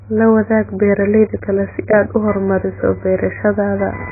La wadaag beeralayda kale si aad u horumariso beerashadaada.